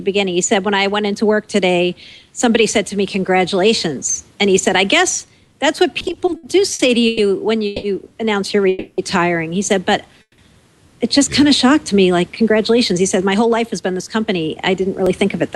beginning. He said, "When I went into work today, somebody said to me, "Congratulations." And he said, "I guess that's what people do say to you when you announce you're retiring." He said, "But it just kind of shocked me like, "Congratulations." He said, "My whole life has been this company. I didn't really think of it